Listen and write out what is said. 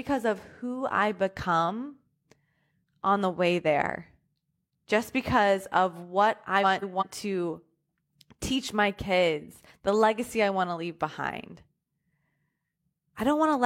because of who I become on the way there just because of what I want to teach my kids, the legacy I want to leave behind. I don't want to